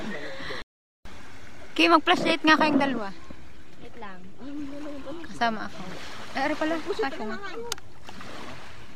Okay, mag-flashlight nga kayong dalawa. Wait lang. Kasama ako. Ay, ari pala. Saka na.